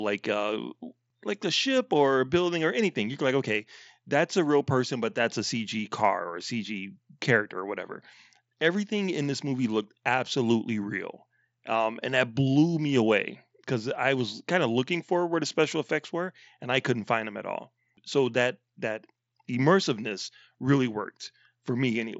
like uh, like the ship or a building or anything. You're like, okay, that's a real person, but that's a CG car or a CG character or whatever. Everything in this movie looked absolutely real, um, and that blew me away because I was kind of looking for where the special effects were, and I couldn't find them at all. So that that immersiveness really worked for me